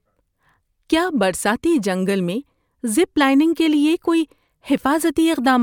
کیا برساتی جنگل میں زپ لائننگ کے لیے کوئی حفاظتی اقدامات